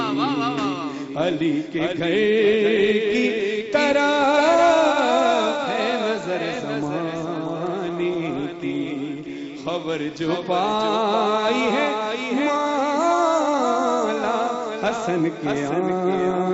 के घर की तरह है नजर समाने की खबर जो पाई है माला हसन के आने की